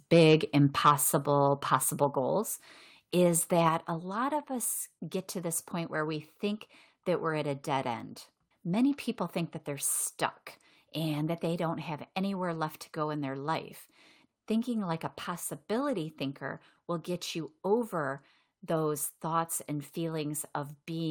big, impossible, possible goals is that a lot of us get to this point where we think that we're at a dead end. Many people think that they're stuck and that they don't have anywhere left to go in their life. Thinking like a possibility thinker will get you over those thoughts and feelings of being